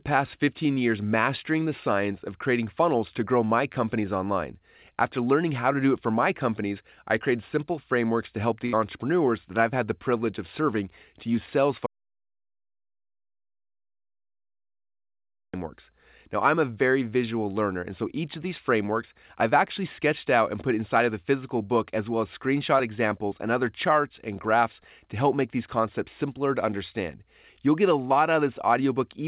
past 15 years mastering the science of creating funnels to grow my companies online. After learning how to do it for my companies, I created simple frameworks to help the entrepreneurs that I've had the privilege of serving to use sales funnels frameworks. Now, I'm a very visual learner, and so each of these frameworks I've actually sketched out and put inside of the physical book, as well as screenshot examples and other charts and graphs to help make these concepts simpler to understand. You'll get a lot out of this audiobook even